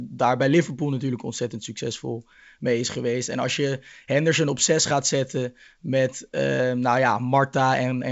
daar bij Liverpool natuurlijk ontzettend succesvol mee is geweest. En als je Henderson op zes gaat zetten met, ehm, nou ja, Marta en, en